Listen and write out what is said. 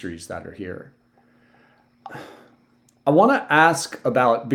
that are here. I want to ask about